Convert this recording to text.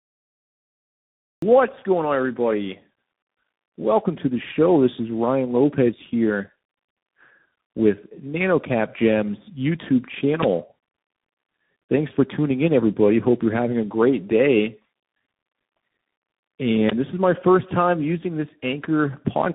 What's going on, everybody? Welcome to the show. This is Ryan Lopez here with NanoCap Gems YouTube channel. Thanks for tuning in, everybody. Hope you're having a great day. And this is my first time using this Anchor podcast.